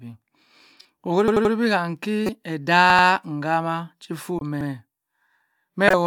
okhuri bi kham ki eddah nghamah che, fonmeh meh